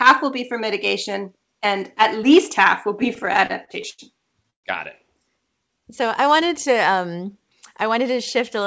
half will be for mitigation and at least half will be for adaptation. Got it. So, I wanted to um, I wanted to shift a